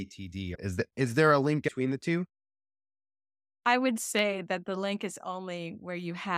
CTD? Is, the, is there a link between the two? I would say that the link is only where you